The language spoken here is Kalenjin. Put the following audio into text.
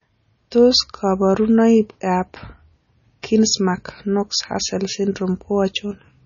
Tos kabarunoim ab Konigsmark Knox Hussels syndrome ko achon?